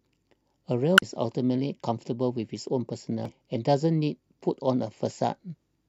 a real is ultimately comfortable with his own personality and doesn't need put on a facade